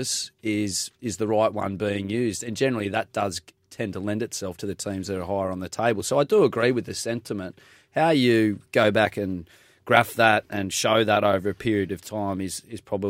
is is the right one being used, and generally that does tend to lend itself to the teams that are higher on the table. So I do agree with the sentiment. How you go back and graph that and show that over a period of time is is probably